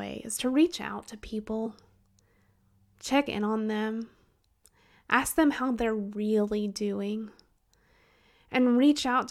away is to reach out to people Check in on them. Ask them how they're really doing. And reach out